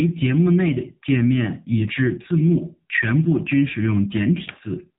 节目内的介面以至字幕全部均使用简体字